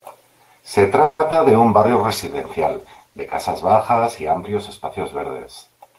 Se trata de un barrio residencial, de casas bajas y amplios espacios verdes.